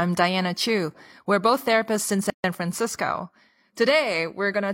I'm Diana Chu. We're both therapists in San Francisco. Today, we're going to